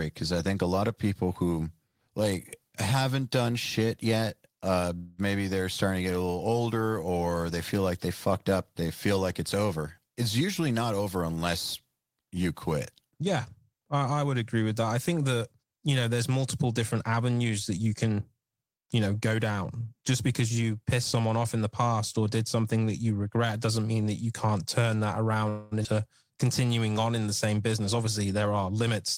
because I think a lot of people who like haven't done shit yet uh, maybe they're starting to get a little older or they feel like they fucked up. They feel like it's over. It's usually not over unless you quit. Yeah, I, I would agree with that. I think that, you know, there's multiple different avenues that you can, you know, go down. Just because you pissed someone off in the past or did something that you regret doesn't mean that you can't turn that around into continuing on in the same business. Obviously, there are limits